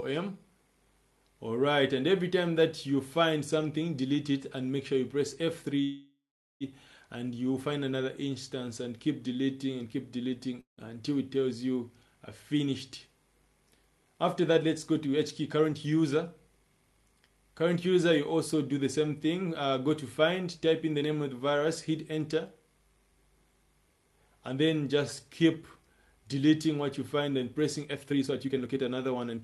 all right and every time that you find something delete it and make sure you press f3 and you find another instance and keep deleting and keep deleting until it tells you i finished after that let's go to hk current user current user you also do the same thing uh, go to find type in the name of the virus hit enter and then just keep deleting what you find and pressing F3 so that you can locate another one and